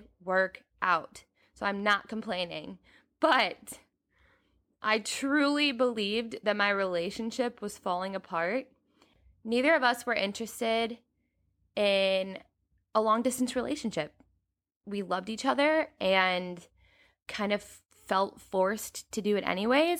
work out. So I'm not complaining. But I truly believed that my relationship was falling apart. Neither of us were interested in a long distance relationship. We loved each other and kind of felt forced to do it anyways